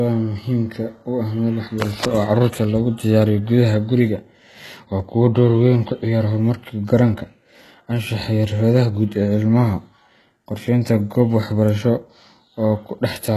muhiimka u ah meel waxbarasho oo carruurta loogu diyaariyo gudaha guriga waa kuwo door weyn ka ciyaara horumarka garaadka, anshaxa, iyo xirfadaha guud ee ilmaha. Qorsheynta goob waxbarasho oo ku dhex